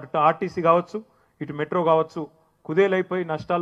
అటు ఆర్టీసీ కావచ్చు ఇటు మెట్రో కావచ్చు కుదేలైపోయి నష్టాల్లో